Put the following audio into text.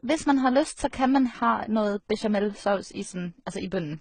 Hvis man har lyst, så kan man ha noe bechamelsaus i, sånn altså i bunnen.